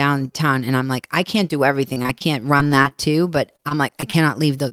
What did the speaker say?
downtown, and I'm like, I can't do everything. I can't run that too, but I'm like, I cannot leave. Though